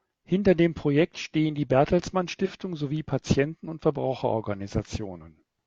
Hinter dem Projekt stehen die Bertelsmann Stiftung sowie Patienten- und Verbraucherorganisationen.